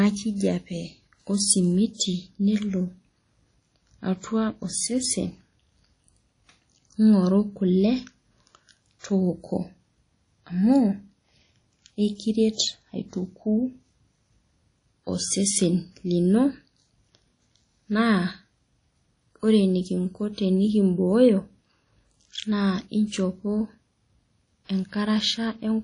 kijape osimiti nelo atua osesen, ing'oru kule, tooko amu, ekiret aituku osesen lino, naa ore enikinko tenikibooyo, naa inchopo enkarasha